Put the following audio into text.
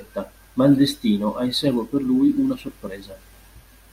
ma il destino ha in serbo per lui una sorpresa.